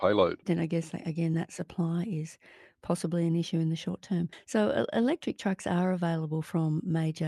payload. Then I guess again that supply is possibly an issue in the short term. So electric trucks are available from major